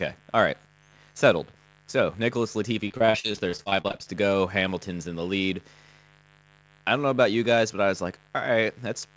Okay. All right. Settled. So Nicholas Latifi crashes. There's five laps to go. Hamilton's in the lead. I don't know about you guys, but I was like, all right, that's